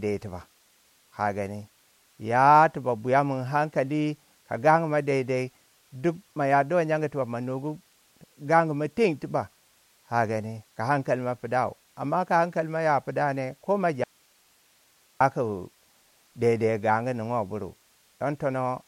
tuba ka gani. ya tiba buyamin hankali ka gangu mo deidek. duk ma yarduwai gyengu tuba ma nugu gangumau ten tiba ka gani. Ka hankali mo pidau, amma ka hankali mo ya pidau ne, ko mo janwa. yaku dede gangu ninduwai buri don tono.